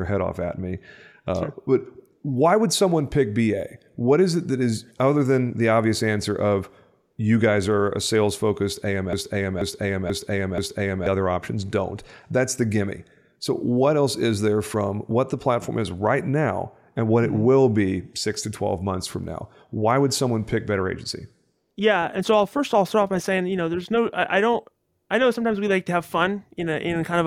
head off at me. Uh, sure. But why would someone pick BA? What is it that is other than the obvious answer of you guys are a sales focused AMS other options don't. That's the gimme. So what else is there from what the platform is right now and what it mm-hmm. will be six to 12 months from now. Why would someone pick Better Agency? Yeah. And so I'll first I'll start off by saying, you know, there's no, I, I don't, I know sometimes we like to have fun in a, in kind of